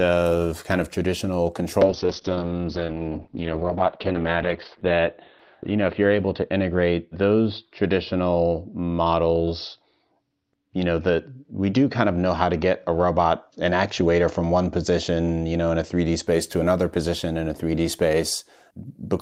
of kind of traditional control systems and, you know, robot kinematics that, you know, if you're able to integrate those traditional models you know, that we do kind of know how to get a robot, an actuator from one position, you know, in a 3D space to another position in a 3D space because